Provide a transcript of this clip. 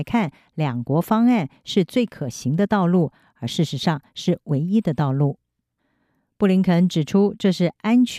看，两国方案是最可行的道路，而事实上是唯一的道路。布林肯指出，这是安